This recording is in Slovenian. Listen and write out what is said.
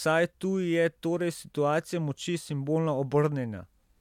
Vsaj tu je torej situacija moči simbolno obrnjena.